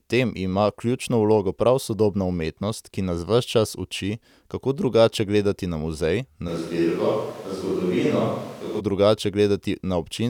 tem ima ključno vlogo prav sodobna umetnost, ki nas ves čas uči, kako drugače gledati na muzej, na zbirko, zgodovino, kako drugače gledati na občinstvo